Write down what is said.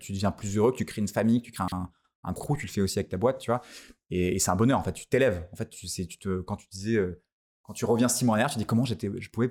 tu deviens plus heureux, que tu crées une famille, tu crées un, un crew, tu le fais aussi avec ta boîte, tu vois. Et, c'est un bonheur, en fait, tu t'élèves. En fait, tu, tu quand tu disais... Euh, quand tu reviens six mois derrière, tu dis comment j'étais, je pouvais